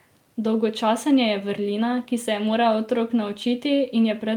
Dolgočasenje je vrlina, ki se je mora otrok naučiti in je